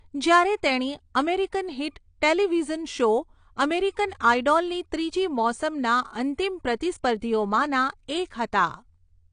જ્યારે તેણી American hit television show 'American આઈડોલ'ની ત્રીજી મોસમના અંતિમ પ્રતિસ્પર્ધીઓમાંના એક હતાં.